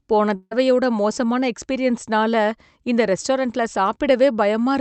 போன தடவையோட மோசமான எக்ஸ்பீரியன்ஸ்னால இந்த ரெஸ்டாரண்ட்ல சாப்பிடவே பயமா